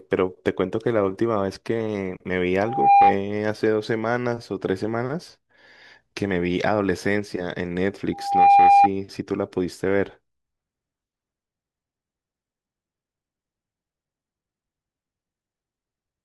pero te cuento que la última vez que me vi algo fue hace dos semanas o tres semanas que me vi Adolescencia en Netflix. No sé si, si tú la pudiste ver.